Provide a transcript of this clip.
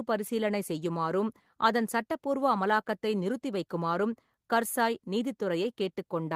மறுபரிசீலனை செய்யுமாறும், அதன் சட்டப்பூர்வ அமலாக்கத்தை நிறுத்திவைக்குமாறும் கர்சாய் நீதித்துறையை கேட்டுக் கொண்டார்.